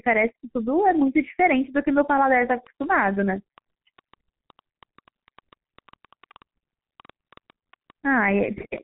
parece que tudo é muito diferente do que meu paladar está acostumado, né? Ah, é porque,